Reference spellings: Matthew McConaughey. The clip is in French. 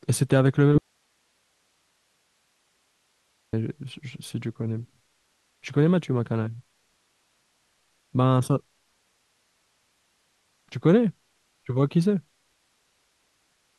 et c'était avec le même je- je- si tu connais. Tu connais Matthew McConaughey? Ben, ça, tu connais? Tu vois qui c'est?